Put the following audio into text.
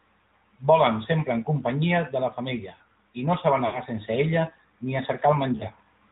Volen sempre en companyia de la femella, i no saben sense ella ni a cercar el menjar.